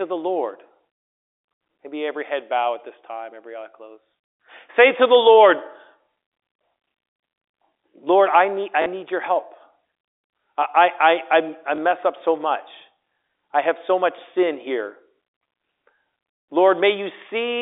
the Lord, Maybe every head bow at this time, every eye close. Say to the Lord, Lord, I need, I need your help. I, I, I, I mess up so much. I have so much sin here. Lord, may you see